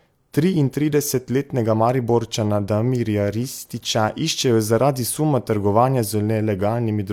Triintridesetletnega Mariborčana Damirja Rističa iščejo zaradi suma trgovanja z nelegalnimi